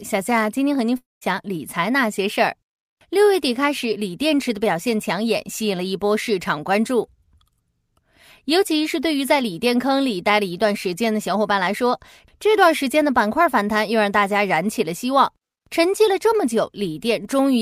小夏今天和您享理财那些事儿。六月底开始，锂电池的表现抢眼，吸引了一波市场关注。尤其是对于在锂电坑里待了一段时间的小伙伴来说，这段时间的板块反弹又让大家燃起了希望。沉寂了这么久，锂电终于